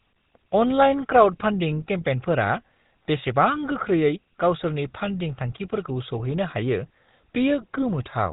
Online crowdfunding केम्पेनफोरा बेसेबां गोख्रैयै गावसोरनि फान्डिं थांखिफोरखौ सौहैनो हायो बेयो गोमोथाव।